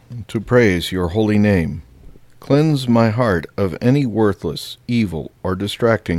to praise your holy name. Cleanse my heart of any worthless, evil, or distracting